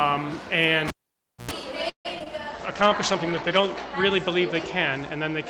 um, and accomplish something that they don't really believe they can, and then they